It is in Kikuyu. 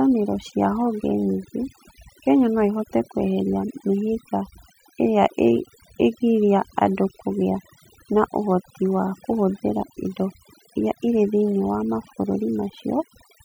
cia honge nyingĩ, Kenya no ĩhote kweheria mĩhĩnga ĩrĩa ĩgiria andũ kũgĩa na ũhoti wa kũhũthĩra indo iria irĩ thĩinĩ wa mabũrũri macio